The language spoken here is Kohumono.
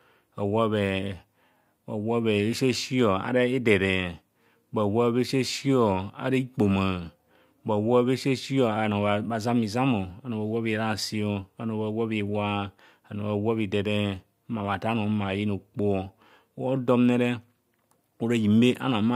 bhawab bhesi asi, araa edere, bhawab bhesiasi araa ikpoma, bhawab bhesiasi bhano bhazam izam, bhano bhawab erasi, bhano bhawab iwaa, bhano bhawab edere bha than o bhahumo bhayina okpoho bhaodom nre ora hime a bhanoo bhahumo